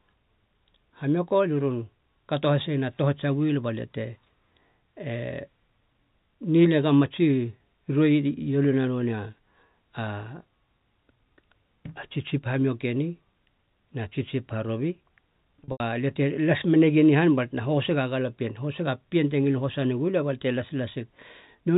hamioko li ron kato haseien a tohatsa wil balia te nile ga matsi roe ioluna nonei a- a tsiptsip hamiokeni na tsitsip harobi balia te las megien i han bal tena hosega galapien, hosega pien te ngilin hose ne gulia bal te laslasig,